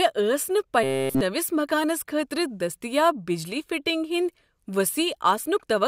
مےٚ ٲس نہٕ پنٛنس نٔوس مکانس خٲطرٕ دستیاب بجلی فِٹِنگ ہندِ وصیح آسنُک